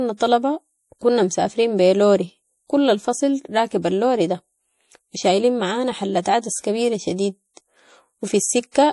طلبة، كنا مسافرين بي لوري، كل الفصل راكب اللوري ده و شايلين معانا حلة عدس كبيره شديد و في السكة